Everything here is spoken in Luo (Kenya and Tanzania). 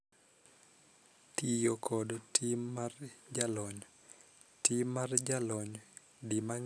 Tiyo kod tim mar jolony. Tim mar jolony di